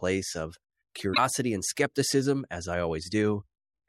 place of curiosity and skepticism, as I always do.